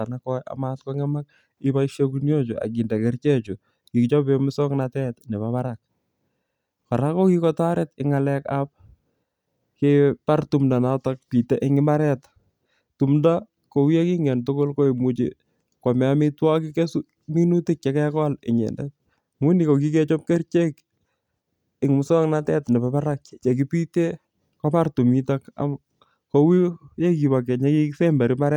ne koi amatkongemak. Ngiboisie guniok chu akinde kerichek chu kikichope muswagnatetab nebo barak. Kora, ko kikotoret eng ng'alekap kebar tumdo notok bitei eng mbaret. Tumdo, ko kou yekingen tugul koimuchi kwame amitwogik minutik chekegol inyendet. Nguni ko kikechop kerichek eng muswagnatet nebo barak chekibite kobar tumitok. Kou yekibo keny, yekikisemberi mbaret,